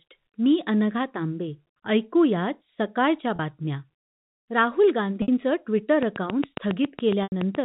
मी अनघा तांबे ऐकूयात सकाळच्या बातम्या राहुल गांधींचं ट्विटर अकाउंट स्थगित केल्यानंतर